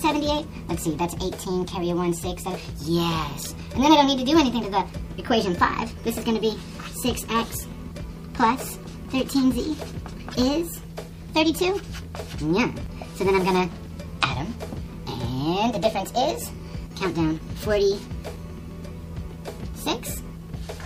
78. Let's see, that's 18, carry a 1, 6, seven. Yes. And then I don't need to do anything to the equation 5. This is going to be 6x plus 13z is 32. Yeah. So then I'm gonna add them. And the difference is, countdown, 46.